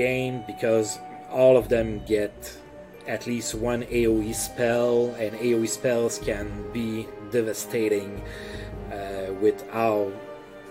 game because all of them get at least one AoE spell, and AoE spells can be devastating uh, with how